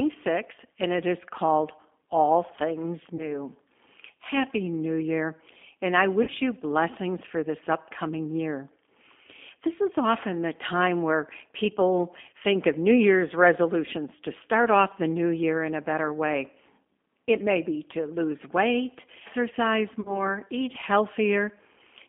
26 and it is called All Things New. Happy New Year, and I wish you blessings for this upcoming year. This is often the time where people think of New Year's resolutions to start off the new year in a better way. It may be to lose weight, exercise more, eat healthier